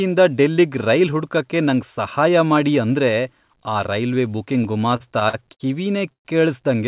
ಡೆಲ್ಲಿಗ್ rail ಹುಡ್ಕಕ್ಕೆ ನಂಗ್ ಸಹಾಯ ಮಾಡಿ ಅಂದ್ರೆ ಆ ರೈಲ್ವೆ ಬುಕಿಂಗ್ ಗುಮಾಸ್ತ ಕಿವಿನೇ ಕೇಳಿಸ್ದಂಗೆ